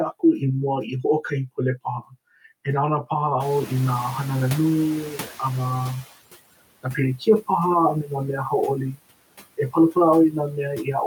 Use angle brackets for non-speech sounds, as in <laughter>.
aku au i mua i hoʻokahi pule paha, e nānā paha au i nā hanana nui, <hesitation> uh nā pilikia paha, a me nā mea hauʻoli. E palapala au i nā mea i aʻo